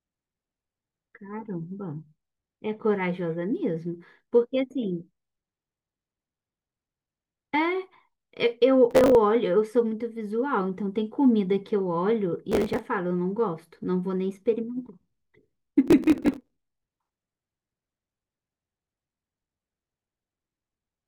Caramba. É corajosa mesmo. Porque assim, é, é- eu, eu olho, eu sou muito visual, então tem comida que eu olho e eu já falo, eu não gosto, não vou nem experimentar.